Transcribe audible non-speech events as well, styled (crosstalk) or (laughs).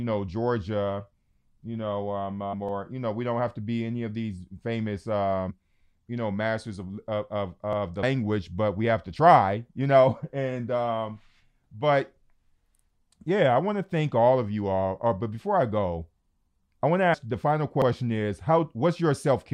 know, Georgia, you know, um, um, or, you know, we don't have to be any of these famous um, you know masters of of of the language, but we have to try, you know. (laughs) And um, but yeah, I want to thank all of you all. Uh, but before I go, I want to ask the final question: Is how what's your self care